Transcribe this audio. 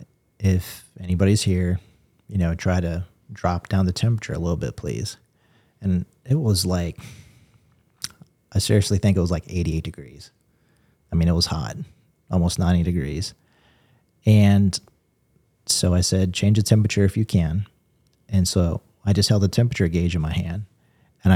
if anybody's here you know, try to drop down the temperature a little bit, please. And it was like, I seriously think it was like 88 degrees. I mean, it was hot, almost 90 degrees. And so I said, change the temperature if you can. And so I just held the temperature gauge in my hand and